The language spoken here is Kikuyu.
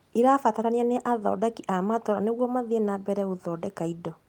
Irabatarania nĩ athondeki a matũra nĩguo mathii na mbere na gũthondeka indo